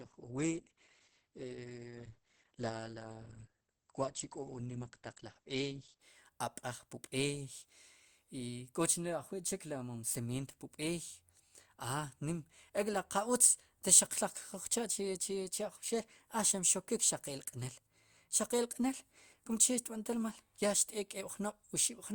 k'o wi' e la la wachi' k'o wu nima qtinmit nmaq taq laj b'eey ab'aj pu b'eey i k'och ne ajwi' chik la mom cemeent pu b'eey a nim ek'li qa utz xaq taq kuj cha'chik cha'che che jun chee xaq mxokik xaq elq'neel, xaq elq'neel kun che xtb'antaj rmal yaa xt'eek keb'jnob'oxib'jnob'